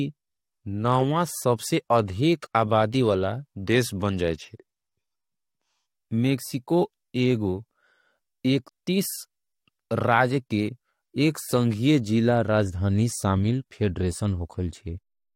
यह नवीं शताब्दी में सबले अधिक आबादी वाला। देश बन गए रहल छे मेक्सिको एक गो इकतीस राज्यों। के एक संघीय जिला राजधानी शामिल फेडरेशन होवे।